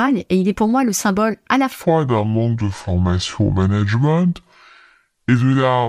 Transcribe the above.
et il est pour moi le symbole à la fois d'un manque de formation au management et de la